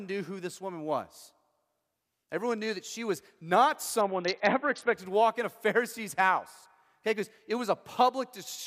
knew who this woman was. Everyone knew that she was not someone they ever expected to walk in a Pharisee's house. Okay, because it was a public